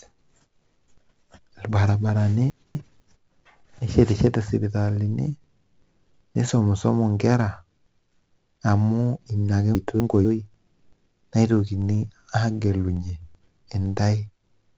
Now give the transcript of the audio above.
irbaribarani nishetshete sipitalini nisumiemie nkera amu inake enkoitoi naitokini agelunye ntae